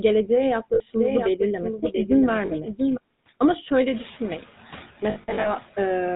geleceğe yaklaşımımızı belirlemesine izin vermemek. Ama şöyle düşünmeyin. Mesela e,